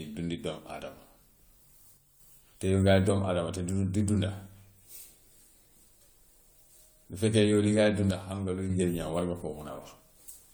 dundi doomu adama te yow ngay doomu adama te dun- di dunda, bu fekkee yow li ngay dunda xam nga luy njëriñam war nga koo mun a wax.